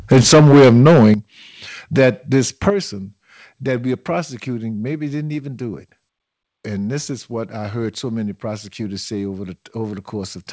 in some way of knowing that this person that we are prosecuting maybe didn't even do it. And this is what I heard so many prosecutors say over the over the course of